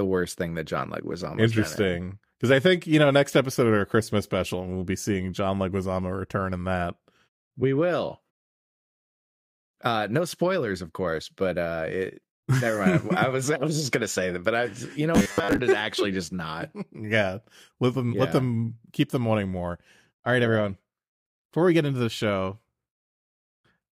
worst thing that John Leguizamo. Interesting, because in. I think you know next episode of our Christmas special, we'll be seeing John Leguizamo return in that. We will. Uh, no spoilers, of course, but uh, it. Never mind. I was I was just gonna say that, but I you know it's better to actually just not. Yeah, let them yeah. let them keep them wanting more. All right, everyone before we get into the show,